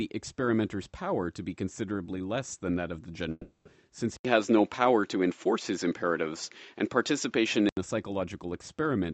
the experimenter's power to be considerably less than that of the general, since he has no power to enforce his imperatives, and participation in a psychological experiment